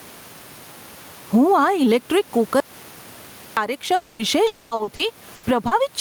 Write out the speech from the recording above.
હું આ ઇલેક્ટ્રિક કૂકરની કાર્યક્ષમ વિશેષતાઓથી પ્રભાવિત